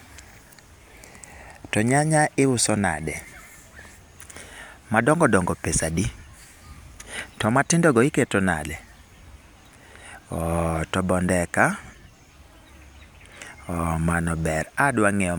To nyanya iuso nade? Madongo dongo pesa adi? To matindo go iketo nade? Oooh, to bondeka? Oooh mano ber. Adwa ng'eyo